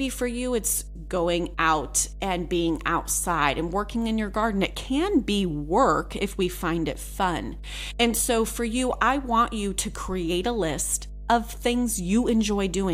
for you, it's going out and being outside and working in your garden. It can be work if we find it fun. And so for you, I want you to create a list of things you enjoy doing.